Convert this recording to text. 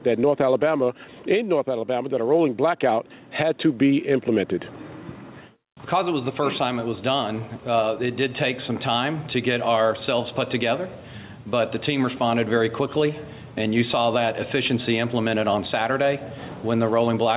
that North Alabama, in North Alabama, that a rolling blackout had to be implemented because it was the first time it was done, uh, it did take some time to get ourselves put together, but the team responded very quickly, and you saw that efficiency implemented on Saturday when the rolling